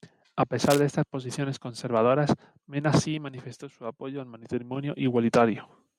A pesar de estas posiciones conservadoras, Mena sí manifestó su apoyo al matrimonio igualitario.